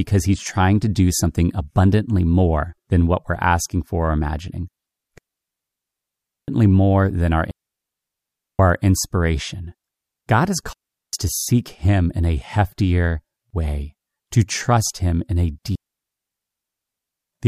because he's trying to do something abundantly more than what we're asking for or imagining. abundantly more than our or our inspiration. God is calling to seek him in a heftier way, to trust him in a